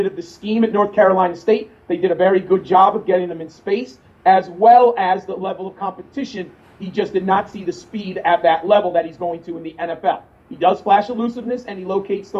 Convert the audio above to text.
of the scheme at North Carolina State. They did a very good job of getting them in space, as well as the level of competition. He just did not see the speed at that level that he's going to in the NFL. He does flash elusiveness and he locates the